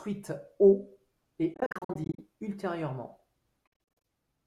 construite au et agrandie ultérieurement.